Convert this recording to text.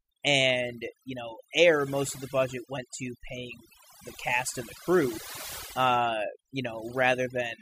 and you know air most of the budget went to paying the cast and the crew uh you know rather than